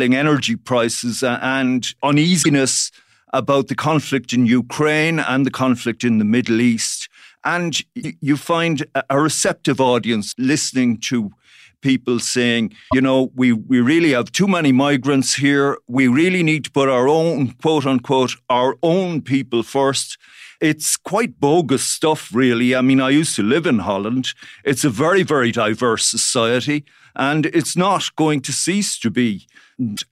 energy prices uh, and uneasiness about the conflict in Ukraine and the conflict in the Middle East. And you, you find a receptive audience listening to people saying, you know, we, we really have too many migrants here. We really need to put our own, quote unquote, our own people first. It's quite bogus stuff, really. I mean, I used to live in Holland. It's a very, very diverse society, and it's not going to cease to be that